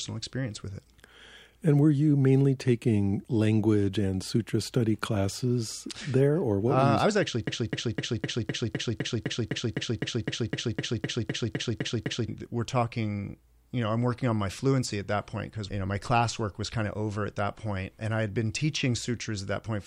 experience with it. And were you mainly taking language and sutra study classes there, or what? Uh, was I was actually point, we're talking. You know, I'm working on my fluency at that point because you know my classwork was kind of over at that point, and I had been teaching sutras at that point